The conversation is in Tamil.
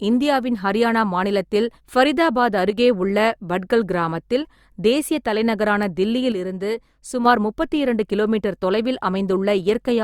இந்தியாவின் ஹரியானா மாநிலத்தில் ஃபரிதாபாத் அருகே உள்ள பட்கல் கிராமத்தில், தேசியத் தலைநகரான தில்லியில் இருந்து சுமார் முப்பத்தி இரண்டு கிலோ மீட்டர் தொலைவில் அமைந்துள்ள இயற்கையான